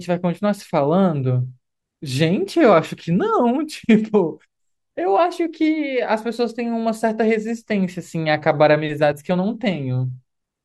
vai continuar se falando? Gente, eu acho que não. Tipo, eu acho que as pessoas têm uma certa resistência, assim, a acabar amizades que eu não tenho.